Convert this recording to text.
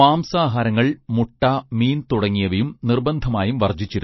മാംസാഹാരങ്ങൾ മുട്ട മീൻ തുടങ്ങിയവും നിർബന്ധമായും വർജ്ജിച്ചിരുന്നു